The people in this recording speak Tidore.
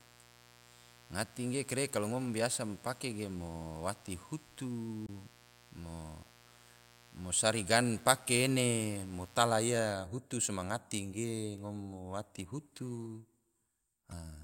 ngati ge kare kalo ngom biasa pake ge mo wati hutu, mo sari gan pake ene, mo tala hutu sema ngati ge ngom mo wati hutu,